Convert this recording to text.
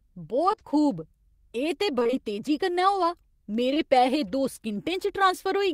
ब्होत खूब। एह् ते बड़ी तेजी कन्नै होआ। मेरे पैहे दो सकिंटें च ट्रांसफर होई